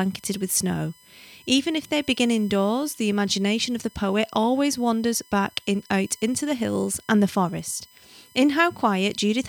blanketed with snow. Even if they begin indoors, the imagination of the poet always wanders back in, out into the hills and the forest. In How Quiet, Judith